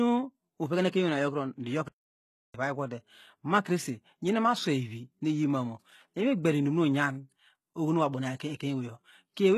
iyinu uvekeken ekenyewey nina uyokuron ndo iyokre waikwote makrese nyenamaswevvi nuyi mamu imigberinunmi unyan ohonu woabome ekeny eweyo kie